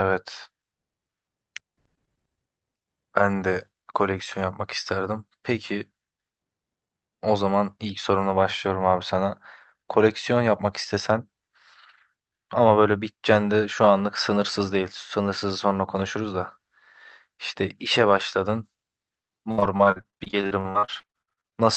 Evet, ben de koleksiyon yapmak isterdim. Peki o zaman ilk sorumla başlıyorum abi sana. Koleksiyon yapmak istesen ama böyle bütçen de şu anlık sınırsız değil. Sınırsız sonra konuşuruz da. İşte işe başladın. normal bir gelirim var. Nasıl